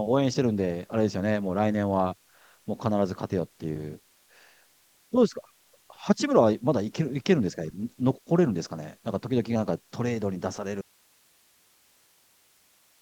の応援してるんで、あれですよね。もう来年はもう必ず勝てよっていう。どうですか八村はまだいける、いけるんですかね残れるんですかねなんか時々なんかトレードに出される